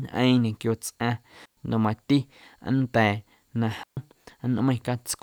jaañꞌeeⁿ ñequio tsꞌaⁿ ndoꞌ mati nnda̱a̱ na jom nꞌmeiⁿ catscoo